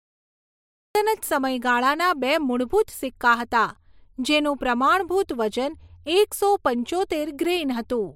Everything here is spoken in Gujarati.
સલ્તનત સમયગાળાના બે મૂળભૂત સિક્કા હતા, જેનું પ્રમાણભૂત વજન એકસો પંચોતેર ગ્રેઇન હતું.